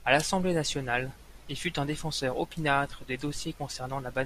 À l'Assemblée nationale, il fut un défenseur opiniâtre des dossiers concernant la banane